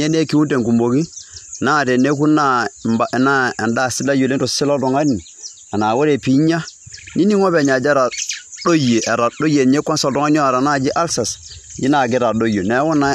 nye nee kiun te nkumoki naa teneku naa endaa sidai oleng' to sesen loltung'ani naa ore piinya nining' openy ajo etadoyie etadoyie nye kwanza oltung'ani oata naji ulcers, ji naake itadoyio, neeku naa